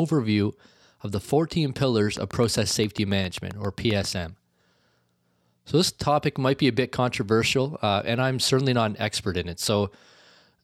overview of the 14 pillars of process safety management, or PSM. So, this topic might be a bit controversial, uh, and I'm certainly not an expert in it. So,